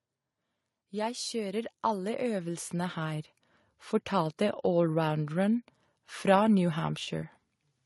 - Jeg kjører alle øvelsene her, fortalte allrounderen fra New Hampshire.